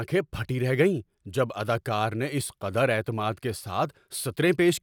آنکھیں پھٹی رہ گئیں جب اداکار نے اس قدر اعتماد کے ساتھ سطریں پیش